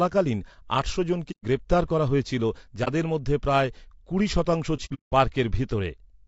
চলাকালীন আটশো জনকে গ্রেপ্তার করা হয়েছিল, যাদের মধ্যে প্রায় কুড়ি শতাংশ ছিল পার্কের ভিতরে।